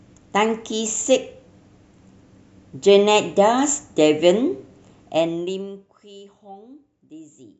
Tan Kee Sek Janadas Devan and Lim Quee Hong Daisy